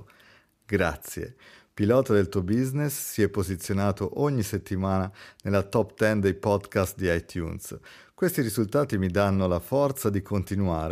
Grazie. Pilota del tuo business si è posizionato ogni settimana nella top 10 dei podcast di iTunes. Questi risultati mi danno la forza di continuare